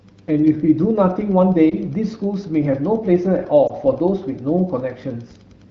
and if we do nothing one day these schools may have no places at all for those with no connections